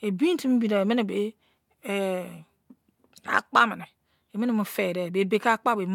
bein timi bein doba emi bo ba akpa mine eminemo